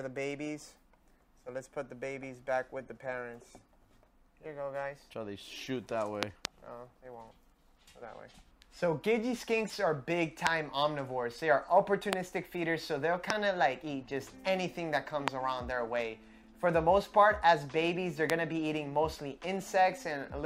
the babies. So let's put the babies back with the parents. Here you go, guys. Try they shoot that way. No, they won't. Go that way. So Gidgee skinks are big time omnivores. They are opportunistic feeders, so they'll kind of like eat just anything that comes around their way. For the most part, as babies, they're gonna be eating mostly insects and a